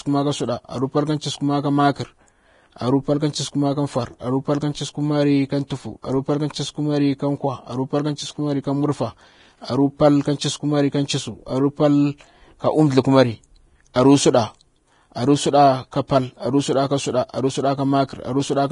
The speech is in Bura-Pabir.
kumari ka suɗa, aruu pal ka chiissuuww kumari ka makr, aruu pal ka chiissuuww kumari ka foar, aruu pal ka chiissuuww kumari ka tuhfu, aruu pal ka chiissuuww kumari ka nkwa, aruu pal ka chiissuuww kumari ka mmurfah, aruu pal ka chiissuuww kumari ka chiissuuw, aruu pal ka umthdla kummari, aruu pal ka umthlda kummari ka pal, aruu pal ka umthlda kummari ka suɗa, aruu pal ka umthlda kummari ka makr, aruu pal ka